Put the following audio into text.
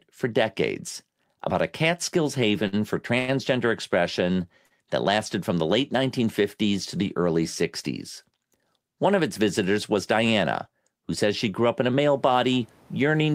for decades about a Catskills haven for transgender expression that lasted from the late 1950s to the early 60s. One of its visitors was Diana, who says she grew up in a male body yearning